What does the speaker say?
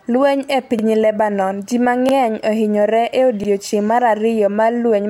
Lweny e piny Lebanon: Ji mang'eny ohinyre e odiechieng' mar ariyo mar lweny